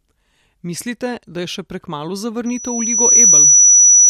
Mislite, da je še prekmalu za vrnitev v Ligo Ebel?